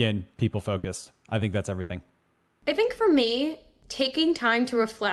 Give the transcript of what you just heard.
again, people focused. I think that's everything. I think for me, taking time to reflect